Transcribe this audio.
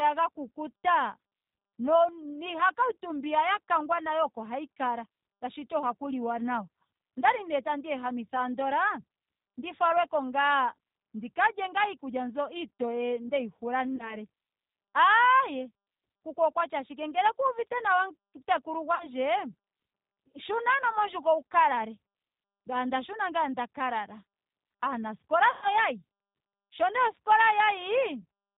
ngeya ga kukuta. niihakutu mbiya ya kangwa nayo oko hayi kala. tashiti ohaku liwa nawa. Okwali nee tandiiyehamitha ngeno andola ndi falweko ngaa ndi ka lye iikulya mbyo iitoye ndyei hula nale. Aee kuku okwati ashike ngele kuuvite nawa mutekulu gwandje. shuna ano mondjugo wu ka lale. Ngame onda shuna. ngame onda ka lala. Aanaskola noyayi. sho nee aanaskola yayi